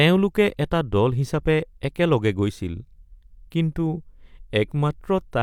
তেওঁলোকে এটা দল হিচাপে একেলগে গৈছিল কিন্তু একমাত্ৰ